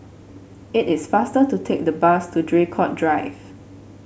it is faster to take the bus to Draycott Drive